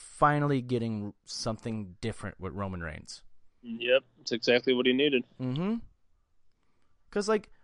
finally getting something different with Roman Reigns. Yep. It's exactly what he needed. Mm hmm. Because, like,